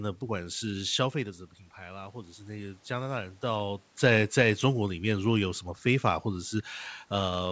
呢，不管是消费的的品牌啦，或者是那些加拿大人到在在中国里面，如果有什么非法或者是呃